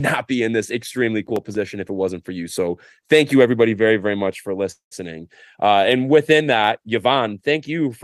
not be in this extremely cool position if it wasn't for you. So thank you, everybody, very, very much for listening. Uh, and within that, Yvonne, thank you